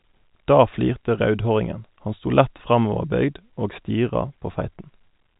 Da flirte raudhåringen; han sto lett framoverbøygd og stira på feiten.